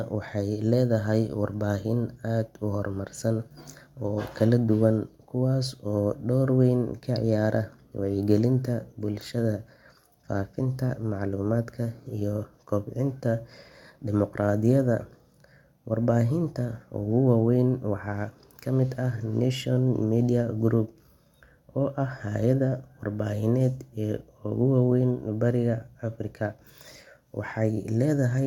waxay leedahay warbaahin aad u horumarsan oo kala duwan, kuwaas oo door weyn ka ciyaara wacyigelinta bulshada, faafinta macluumaadka, iyo kobcinta dimuqraadiyadda. Warbaahinta ugu waaweyn waxaa ka mid ah Nation Media Group, oo ah hay’adda warbaahineed ee ugu weyn bariga Afrika. Waxay leedahay